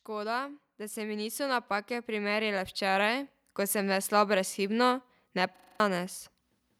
Škoda, da se mi niso napake primerile včeraj, ko sem veslal brezhibno, ne danes.